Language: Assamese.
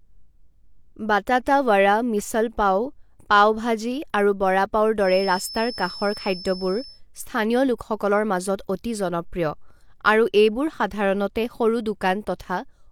বাটাতা ৱাড়া, মিছল পাও, পাও ভাজী, আৰু ৱড়া পাওৰ দৰে ৰাস্তাৰ কাষৰ খাদ্যবোৰ স্থানীয় লোকসকলৰ মাজত অতি জনপ্ৰিয় আৰু এইবোৰ সাধাৰণতে সৰু দোকান তথা